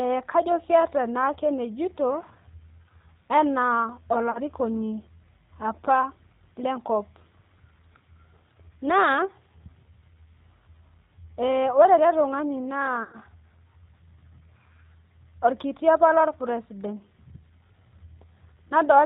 eh kajo keata naake enejoito enaa olarikoni apa lenkop naa eh ore ele tung'ani naa orkiti apa lopuresiden nadolita